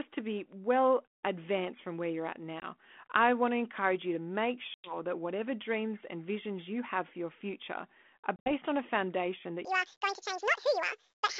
just to be well advanced from where you're at now. I want to encourage you to make sure that whatever dreams and visions you have for your future are based on a foundation that you are going to change not who you are, but